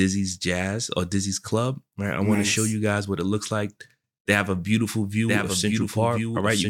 Dizzy's Jazz or Dizzy's Club. All right, I nice. want to show you guys what it looks like. They have a beautiful view of Central Park. All right, you